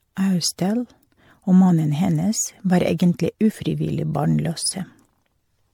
Austdal og mannen hennes var egentlig ufrivillig barnløse.